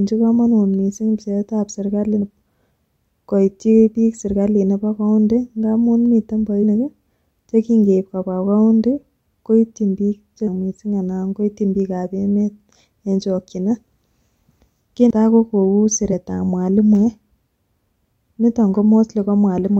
komonut mising pcheetab serkalit, koityi biik serkalit nebo county ngamun miten boishonik che kinkeib kobwa county koityin biik che mising. Anan koityin biikab emet en chokinet. Kit netai ko kou siretab mwalimuek, niton ko mostly ko mwalimuekab